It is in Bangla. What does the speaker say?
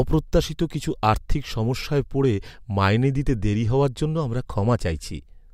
অপ্রত্যাশিত কিছু আর্থিক সমস্যায় পড়ে মাইনে দিতে দেরি হওয়ার জন্য আমরা ক্ষমা চাইছি।